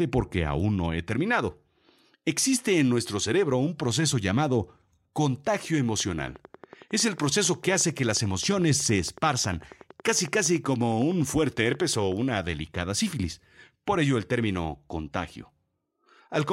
porque aún no he terminado. Existe en nuestro cerebro un proceso llamado contagio emocional. Es el proceso que hace que las emociones se esparzan, casi casi como un fuerte herpes o una delicada sífilis. Por ello el término contagio. Al